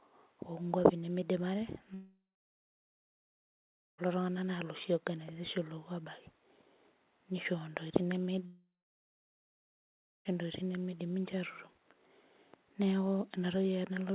oo nkuapi nemidim ate, loshi tunganak kulo oopuo aabaiki